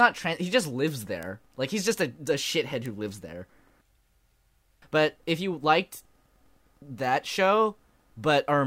not trans. He just lives there. Like he's just a, a shithead who lives there. But if you liked that show, but are